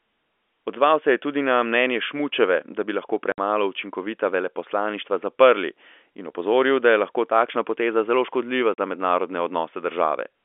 Odzval se je tudi na mnenje Šmučeve, da bi lahko premalo učinkovita veleposlaništva zaprli, in opozoril, da je lahko takšna poteza zelo škodljiva za mednarodne odnose države.